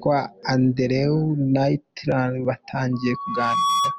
Andrew Nightingale, batangira kuganira.